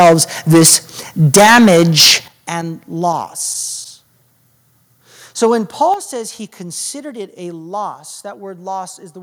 this damage and loss. So when Paul says he considered it a loss, that word loss is the